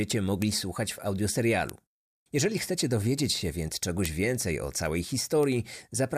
mogli słuchać w audioserialu. Jeżeli chcecie dowiedzieć się więc czegoś więcej o całej historii, zapraszam